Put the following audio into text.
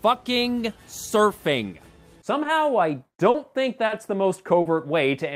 Fucking surfing. Somehow, I don't think that's the most covert way to